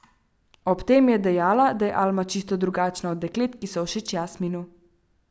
Ob tem je dejala, da je Alma čisto drugačna od deklet, ki so všeč Jasminu.